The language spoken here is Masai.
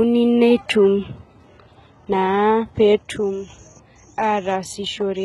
netum